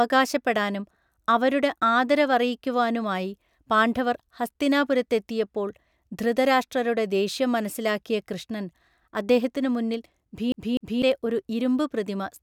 അവകാശപ്പെടാനും അവരുടെ ആദരവറിയിക്കുവാനുമായി പാണ്ഡവർ ഹസ്തിനാപുരത്തെത്തിയപ്പോൾ ധൃതരാഷ്ട്രരുടെ ദേഷ്യം മനസ്സിലാക്കിയ കൃഷ്ണൻ അദ്ദേഹത്തിന് മുന്നിൽ ഭീമൻ്റെ ഒരു ഇരുമ്പ് പ്രതിമ